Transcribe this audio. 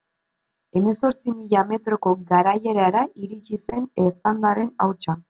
Hemezortzi mila metroko garaierara iritsi zen eztandaren hautsa.